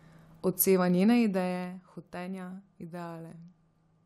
Odseva njene ideje, hotenja, ideale.